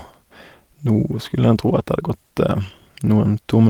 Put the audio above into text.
Nå skulle en tro at det hadde gått noen to